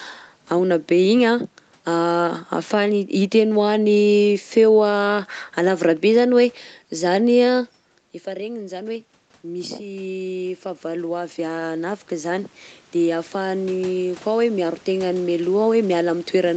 ahona be igny anh ahafahany hitenoany feo alavira be zany hoe zany anh efa regniny zany hoe misy fahavalo ho avy hanafika izany, de ahafahany koa hoe miaro tegnany mialoha hoe miala am'toerana